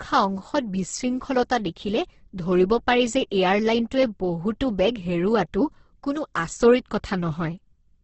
ৰখা অংশত বিশৃংখলতা দেখিলে ধৰিব পাৰি যে এয়াৰলাইনটোৱে বহুতো বেগ হেৰুওৱাটো কোনো আচৰিত কথা নহয়।